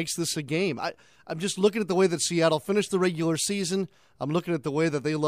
makes this a game. I I'm just looking at the way that Seattle finished the regular season. I'm looking at the way that they love